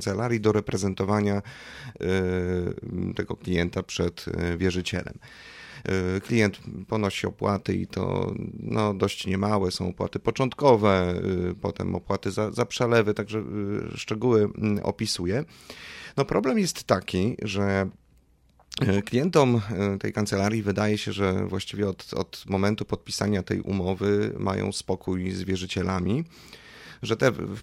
kancelarii do reprezentowania y, tego klienta przed wierzycielem. Klient ponosi opłaty i to no, dość niemałe. Są opłaty początkowe, potem opłaty za, za przelewy, także szczegóły mm, opisuję. No problem jest taki, że E, klientom e, tej kancelarii wydaje się, że właściwie od, od momentu podpisania tej umowy mają spokój z wierzycielami że te